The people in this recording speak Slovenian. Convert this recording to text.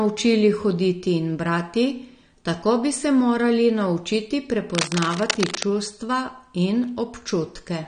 naučili hoditi in brati, tako bi se morali naučiti prepoznavati čustva in občutke.